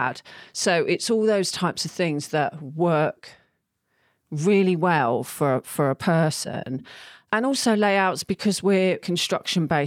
dad? So it's all those types of things that work really well for for a person and also layouts because we're construction based